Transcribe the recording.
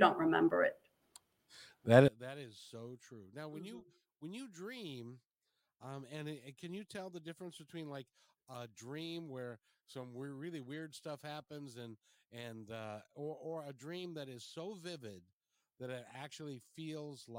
don't remember it. That that is so true. Now, when mm-hmm. you when you dream, um, and it, can you tell the difference between like a dream where some weird, really weird stuff happens and and uh, or or a dream that is so vivid that it actually feels